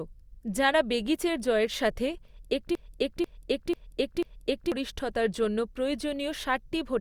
যাঁরা বেগিচের জয়ের সাথে, একটি সংখ্যাগরিষ্ঠতার জন্য প্রয়োজনীয় ষাটটি